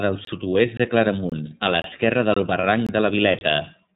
al sud-oest de Claramunt, a l'esquerra del barranc de la Vileta.